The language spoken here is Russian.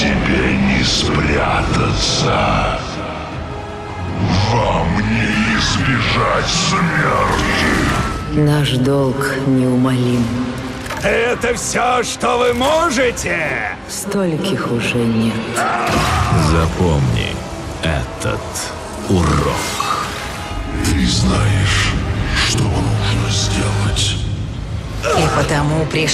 тебе не спрятаться. Вам не избежать смерти. Наш долг неумолим. Это все, что вы можете? Стольких уже нет. Запомни этот урок. Ты знаешь, что нужно сделать. И потому пришло